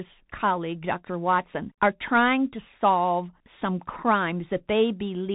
his colleague, Dr. Watson, are trying to solve some crimes that they believe